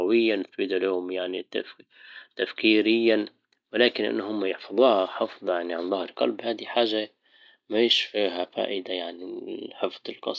لغويا مفيدة لهم يعني تفـ- تفكيريا ولكن ان هم يحفظوها حفظ يعني عن ظهر قلب هادي حاجة ماهيش فيها فائدة يعني حفظ